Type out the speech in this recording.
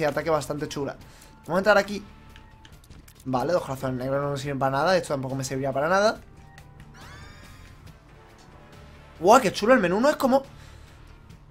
de ataque bastante chula. Vamos a entrar aquí. Vale, dos corazones negros no me sirven para nada. Esto tampoco me serviría para nada. ¡Wow, ¡Qué chulo! El menú no es como...